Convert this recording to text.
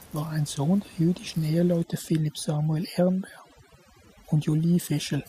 war ein Sohn der jüdischen Eheleute Philipp Samuel Ehrenberg und Julie Fischel.